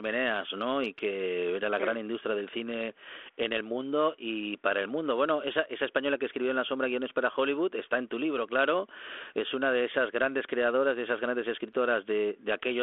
chimeneas, ¿no? Y que era la gran industria del cine en el mundo y para el mundo. Bueno, esa, española que escribió en La Sombra guiones para Hollywood está en tu libro, claro, es una de esas grandes creadoras, de esas grandes escritoras de, aquellos